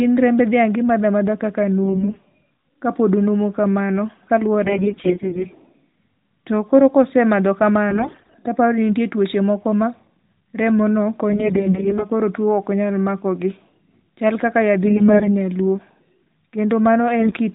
Gin remb dhiang' gimadha madha kaka numu, ka pod numu kamano kaluwore gi chikgi. To koro kosemadho kamano, taparo ni nitie tuoche moko ma remo no konyo gi e dend gi. Ma koro tuo ok nyal mako gi, chal kaka yadh gi mar nyaluo. Kendo mano en